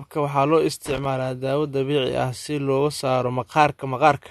waxaa loo isticmaalaa dawo dabiici ah si looga saaro maqaarka maqaarka.